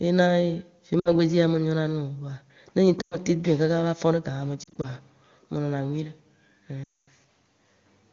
yena ye fima godzi ya me nyona nu ŋu o. Vɔa ne nye ŋtɔ meteŋ dɔe kaka va fɔ̃ ɖe ga mame dzi kpoa, menɔna nyui ɖe.